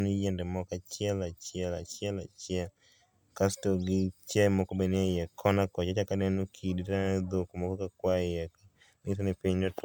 ni yiende moko achiel achiel achiel achiel kasto gi chiae moko be nie iye kona kocha achaka aneno dhok moko ka kwae for